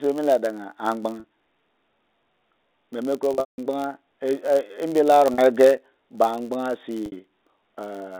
seme lo di an angban ibi oran ghre ba cengban si